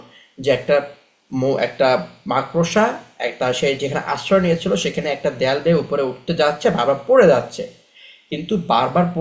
যে একটা মৌ একটা মাকড়সা একটা সে যেখানে আশ্রয় নিয়েছিল সেখানে একটা দেয়াল বেয়ে উপরে উঠতে যাচ্ছে, বারবার পড়ে যাচ্ছে। কিন্তু বারবার